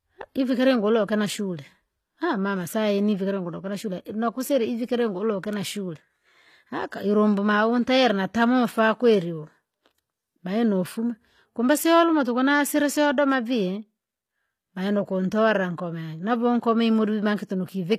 Ivi kiri nguloke nashule, mama saa hii nivikire ngoo kulokera shure i- nakusera ivikire ngoo uloke na shule, aka ilumbu mauntera natamafaa kweri ulu, bae nofuma, kumbe siolumo tuku na silasio odoma vii, mayuno ukuntora nkomee navo nkome imuri make ntonikivikira